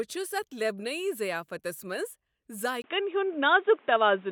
چھس اتھ لبنٲنۍ ضیافتس منٛز ذائقن ہنٛد نازک توازن